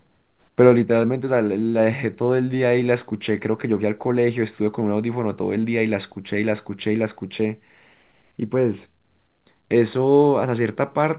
pero literalmente, o sea, la la dejé todo el día ahí la escuché, creo que yo fui al colegio, estuve con un audífono todo el día y la escuché y la escuché y la escuché, y pues eso hasta cierta parte,